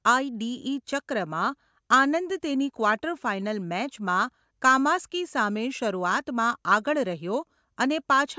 FIDE ચક્રમાં, આનંદ તેની quarter final મેચમાં કામસ્કી સામે શરૂઆતમાં આગળ રહ્યો અને